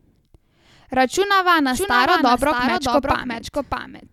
Računava na staro dobro kmečko pamet.